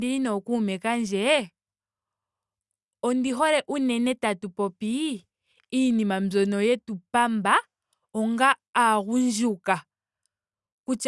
ondili nookuume kandje. ondi hole unene tatu popi iinima mbyono yetu pamba onga aagundjuka. Kutya